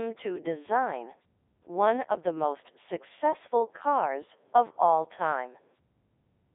to design one of the most successful cars of all time.